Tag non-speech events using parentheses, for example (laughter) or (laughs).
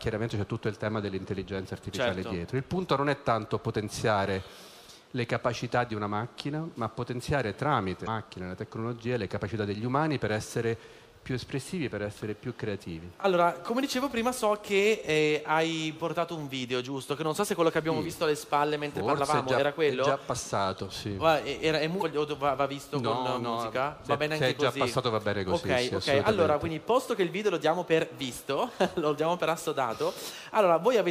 chiaramente c'è tutto il tema dell'intelligenza artificiale certo. dietro. Il punto non è tanto potenziare le capacità di una macchina, ma potenziare tramite macchina e la tecnologia le capacità degli umani per essere più espressivi per essere più creativi. Allora, come dicevo prima, so che eh, hai portato un video, giusto? Che non so se quello che abbiamo sì. visto alle spalle mentre Forse parlavamo già, era quello. È già passato, sì. Era, è muto voglio, va, va, visto no, con eh, no, musica? Se, va bene anche se così. è già passato va bene così. Ok, sì, ok. Allora, quindi posto che il video lo diamo per visto, (laughs) lo diamo per assodato. Allora, voi avete